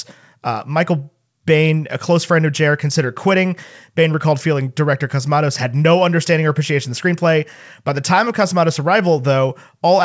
Uh, Michael Biehn, a close friend of Jarre, considered quitting. Biehn recalled feeling director Cosmatos had no understanding or appreciation of the screenplay. By the time of Cosmatos' arrival, though, all